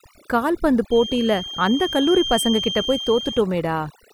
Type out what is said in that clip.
கால்பந்து போட்டியில அந்த கல்லூரிப் பசங்ககிட்டபோய் தோத்துட்டோமேடா...